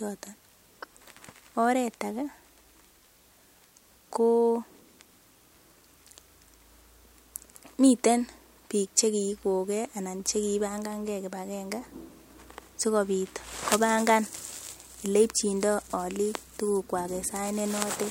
Oret age komiten biik che kigon ge anan che kipangan ge kipagenge sikobit kobangan ole ipchindo olikwak tugukwak en sait ne notet.